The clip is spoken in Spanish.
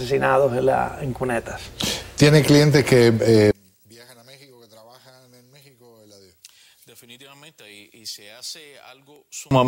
asesinados en, cunetas. ¿Tiene clientes que eh, viajan a México, que trabajan en México, Eladio? Definitivamente, y, se hace algo sumamente